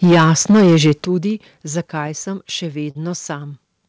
Jasno je že tudi, zakaj sem še vedno sam.